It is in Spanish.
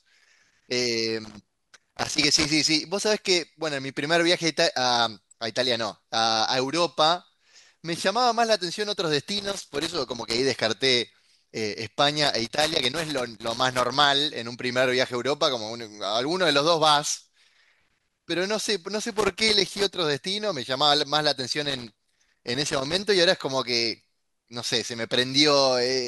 eh, Así que sí, sí, sí. Vos sabés que, bueno, en mi primer viaje a, Ita- a- a Italia, no, a, a Europa, me llamaba más la atención otros destinos, por eso como que ahí descarté eh, España e Italia, que no es lo, lo más normal en un primer viaje a Europa, como un- a alguno de los dos vas, pero no sé, no sé por qué elegí otros destinos, me llamaba la- más la atención en, en ese momento y ahora es como que, no sé, se me prendió, eh,